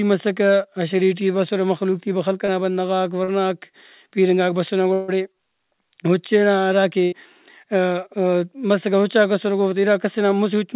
مسکہ اشری ٹی بسرہ مخلوق تیبہ خلق ئنا بندغاک ورناک پیرنگاک بسنہ گڑا اوڑے اُچ ئنا ہراکہ مسکہ اُچاک اسرکہ اوفتے اِرا کس ئنا مُچہ اُچ